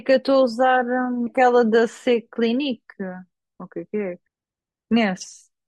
que eu estou a usar, hum, aquela da C-Clinique. O que é que é? Conhece?